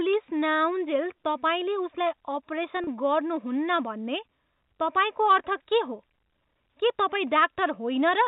Police नआउन्जेल तपाईँले उसलाई अपरेसन गर्नुहुन्न भन्ने तपाईँको अर्थ के हो? के तपाईँ डाक्टर होइन र?